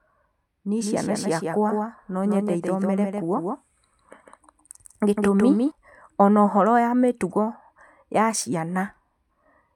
Niĩ ciana ciakwa no nyende ithomere kuo gĩtũmi ona ũhoro wa mĩtugo ya ciana